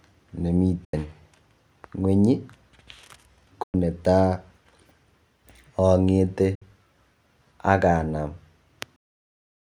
nemiten ngweny konetai angete akanam